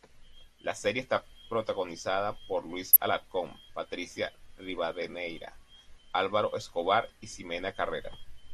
La serie está protagonizada por Luis Alarcón, Patricia Rivadeneira, Álvaro Escobar y Ximena Carrera.